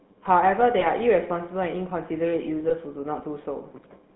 however there are irresponsible and inconsiderate users who do not do so